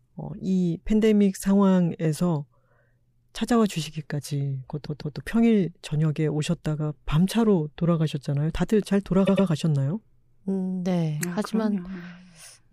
어, 이 팬데믹 상황에서 찾아와 주시기까지 그것도 평일 저녁에 오셨다가 밤차로 돌아가셨잖아요. 다들 잘 돌아가셨나요? 음, 네. 아, 하지만 그럼요.